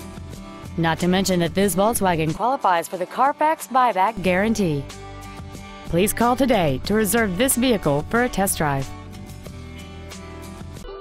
Not to mention that this Volkswagen qualifies for the Carfax buyback guarantee. Please call today to reserve this vehicle for a test drive.